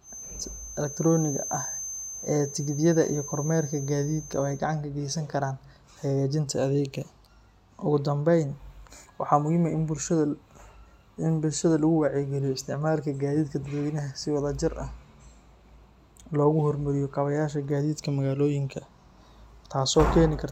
elektaroonigga ah ee tigidhada iyo kormeerka gaadiidka waxay gacan ka geysan karaan hagaajinta adeegga. Ugu dambayn, waxaa muhiim ah in bulshada lagu wacyigeliyo isticmaalka gaadiidka dadweynaha si wadajir ah loogu hormariyo kabayasha gaadiidka magaalooyinka, taasoo keeni karta